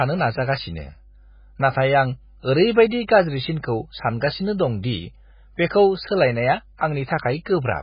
थानो नाजागासिनो, नाथाय आं ओरैबायदि गाज्रिसिनखौ सानगासिनो दं दि बेखौ सोलायनाया आंनि थाखाय गोब्राब!